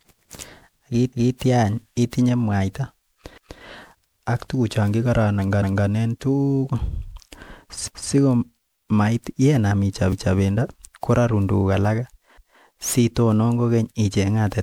ak tuguk tugul chekikaranganen ak simeinam ichop kora tuguk alak sitonon kogeny ichengate